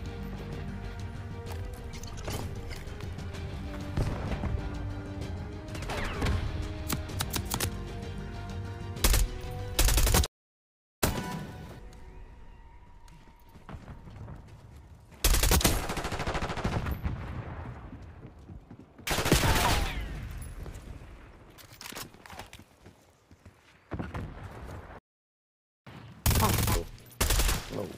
No oh, way.